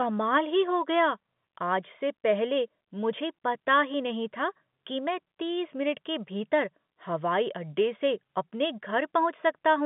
कमाल ही हो गया! आज से पहले मुझे पता ही नहीं था कि मैं तीस मिनट के भीतर हवाई अड्डे से अपने घर पहुँच सकता